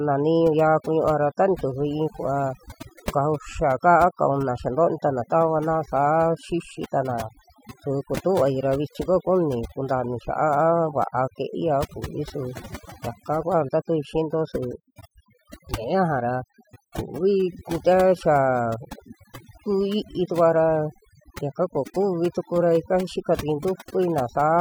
kanaa niñu ya'a kuñuva ra ta nitufi i'i kuva ka'uxa kaa a ka'una xaa tonitana tavana saa xixitanaa su kutuvai ta vichi kua kuniu kuntaa ini xia'a a vaa keia a kuvi su yaka kua tatuii xi'into su ya ñaja ra kuvi ta xiaa kui'i tukua ta yaka koo kuvi tukura ika xika tukuina, saa